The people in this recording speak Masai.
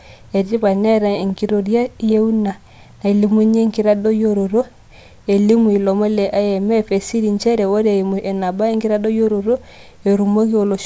etipat...neeta nkitoriak eyieuna nailimunye inkitadoyiorot, " elimu ilomon le IMF, esiri njere ore eimu eneba nkitadoyiorot, erumoki olosho